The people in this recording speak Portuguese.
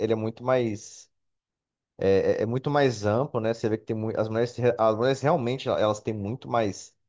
ele é muito mais é, é- é muito mais amplo, né? Você vê que tem mui- as mulheres se re- as mulheres realmente elas têm muito mais